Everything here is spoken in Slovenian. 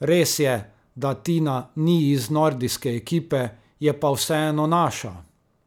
Res je, da Tina ni iz nordijske ekipe, je pa vseeno naša.